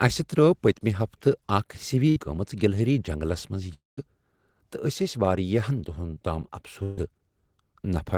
اسہ ترٲو پٔتۍمہ ہفتہٕ اکھ سِوۍ گمژ گلہری جنگلس منٛز تہٕ اسۍ ٲسۍ واریاہن دۄہن تام افسردٕہ، نفر